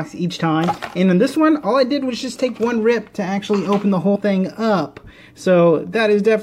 each time. And in this one, all I did was just take one rip to actually open the whole thing up. So that is